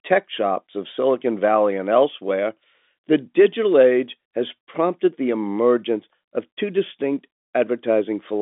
tech shops of Silicon Valley and elsewhere, the digital age has prompted the emergence of two distinct advertising